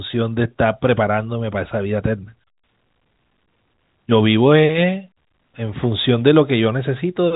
función de estar preparándome para esa vida eterna. Yo vivo eh, en función de lo que yo necesito,